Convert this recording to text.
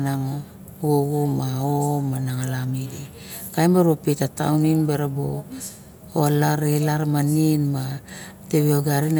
a xoxo ma to nanganan a kaim u bara keve